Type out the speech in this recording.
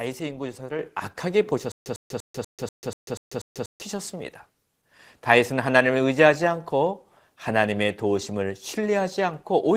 다윗의 인구 조사를 악하게 보셨습니다. 치셨습니다. 다윗은 하나님을 의지하지 않고 하나님의 도우심을 신뢰하지 않고